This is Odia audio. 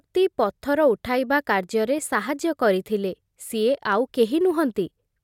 ବ୍ୟକ୍ତି ପଥର ଉଠାଇବା କାର୍ଯ୍ୟରେ ସାହାଯ୍ୟ କରିଥିଲେ, ସିଏ ଆଉ କେହି ନୁହଁନ୍ତି,